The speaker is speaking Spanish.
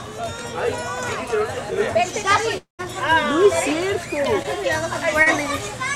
Muy cierto.